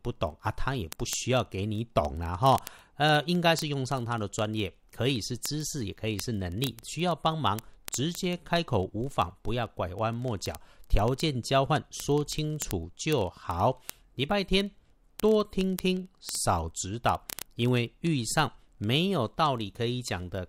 不懂啊，他也不需要给你懂啊、哈。呃，应该是用上他的专业，可以是知识，也可以是能力。需要帮忙，直接开口无妨，不要拐弯抹角。条件交换，说清楚就好。礼拜天多听听，少指导，因为遇上没有道理可以讲的，